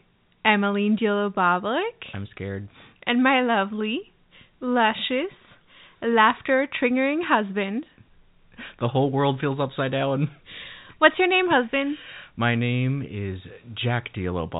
Emmeline Dioloboblik, I'm scared, and my lovely, luscious, laughter triggering husband. The whole world feels upside down. What's your name, husband? My name is Jack Dioloboblik.